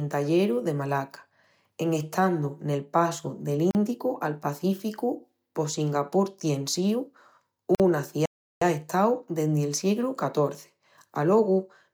Entallaeru de Malaca. En estandu nel passu del ïndicu al Pacíficu pos Singapur tien síu una ciá-estau dendi'l siegru XIV. Alogu